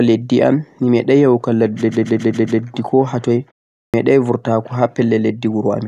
mi meɗai asshugo lesdi'am